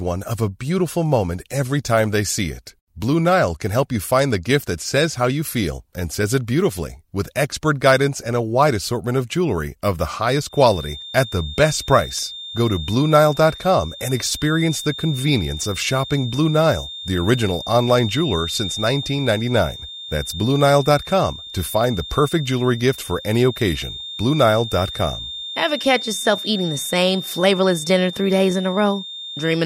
one of a beautiful moment every time they see it. Blue Nile can help you find the gift that says how you feel and says it beautifully with expert guidance and a wide assortment of jewelry of the highest quality at the best price. Go to BlueNile.com and experience the convenience of shopping Blue Nile, the original online jeweler since 1999. That's BlueNile.com to find the perfect jewelry gift for any occasion. BlueNile.com. Ever catch yourself eating the same flavorless dinner three days in a row? Dreaming